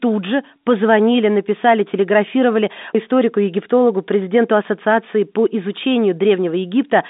тут же позвонили, написали, телеграфировали историку-египтологу, президенту Ассоциации по изучению Древнего Египта.